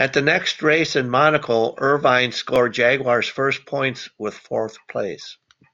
At the next race in Monaco, Irvine scored Jaguar's first points with fourth place.